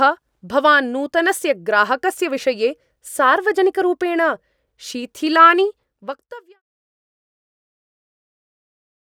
भवान् नूतनस्य ग्राहकस्य विषये सार्वजनिकरूपेण शिथिलानि वक्तव्यानि प्रयच्छन् अस्ति, यं वयं